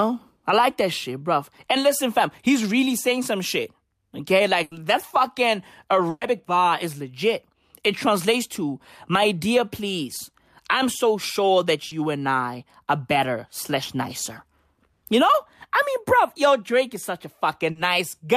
know? I like that shit, bro. And listen, fam, he's really saying some shit. Okay? Like, that fucking Arabic bar is legit. It translates to, my dear, please, I'm so sure that you and I are better slash nicer. You know? I mean, bro, yo, Drake is such a fucking nice